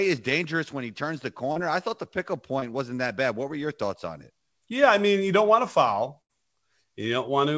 is dangerous when he turns the corner. I thought the pickup point wasn't that bad. What were your thoughts on it? Yeah, I mean, you don't want to foul, you don't want